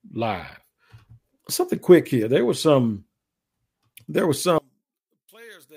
live. Something quick here. There was some there were some players